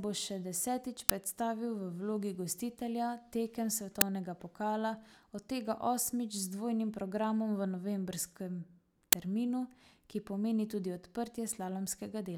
bo še desetič predstavil v vlogi gostitelja tekem svetovnega pokala, od tega osmič z dvojnim programom v novembrskem terminu, ki pomeni tudi odprtje slalomskega